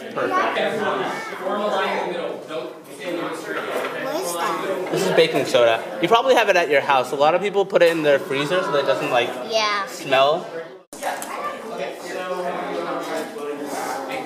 perfect. What is that? This is baking soda. You probably have it at your house. A lot of people put it in their freezer so that it doesn't like yeah. smell. Yeah.